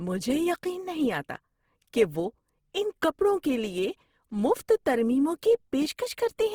مجھے یقین نہیں آتا کہ وہ ان کپڑوں کے لیے مفت ترمیموں کی پیشکش کرتے